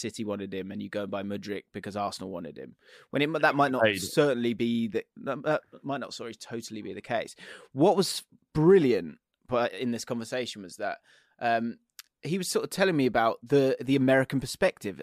City wanted him, and you go and buy Mudryk because Arsenal wanted him. When it that might not Paid. certainly be the that uh, might not sorry totally be the case. What was brilliant, but in this conversation was that um, he was sort of telling me about the the American perspective